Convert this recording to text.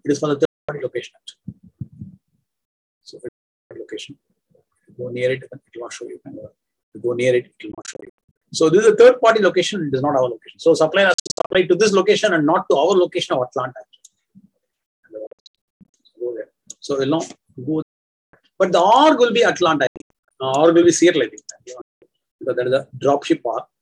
It is for the third party location. Actually. So it party location. Go near it, it will not show you. Go near it, it will not show you. So this is a third party location, it is not our location. So supply has to supply to this location and not to our location of Atlanta. Uh, go there. So we'll go it. But the org will be Atlanta, I think. Org will be Seattle, I think. Because that is a dropship org.